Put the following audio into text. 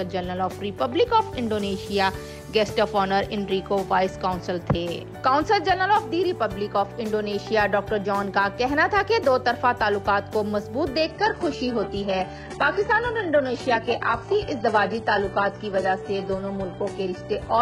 general of republic of Indonesia guest of honour Enrico vice consul تھے consul general of the republic of Indonesia doctor John کا کہنا تھا کہ دو طرفہ تعلقات کو مضبوط دیکھ کر خوشی ہوتی ہے پاکستان اور انڈونیشیا کے آپسی ازدواجی تعلقات کی وجہ سے دونوں ملکوں کے رشتے